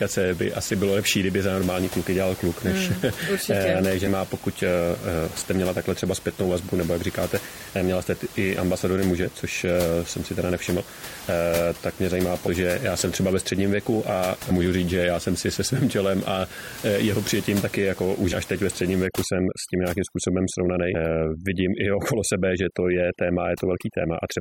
by asi bylo lepší, kdyby za normální kluky dělal kluk, než hmm, eh, ne zajímá, pokud eh, jste měla takhle třeba zpětnou vazbu, nebo jak říkáte, měla jste i ambasadory muže, což jsem si teda nevšiml, tak mě zajímá pohled protože já jsem třeba ve středním věku a můžu říct, že já jsem si se svým tělem a jeho přijetím taky jako užil až teď ve středním věku jsem s tím nějakým způsobem srovnaný. Eh, vidím i okolo sebe, že to je téma, je to velký téma a třeba